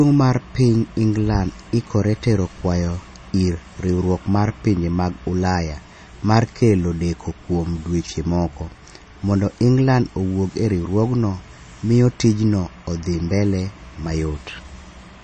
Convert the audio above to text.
mar ping England ikore tero kwayo ir riwruok mar pinje mag ulaya. mar kelo deko kuom dweche moko, mondo england owuog e riwruogno miyo tijno odhi mbele mayot